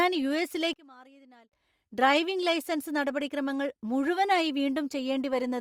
ഞാൻ യു.എസ്.ലേക്ക് മാറിയതിനാൽ ഡ്രൈവിംഗ് ലൈസൻസ് നടപടിക്രമങ്ങൾ മുഴുവനായി വീണ്ടും ചെയ്യേണ്ടിവരുന്നതിൽ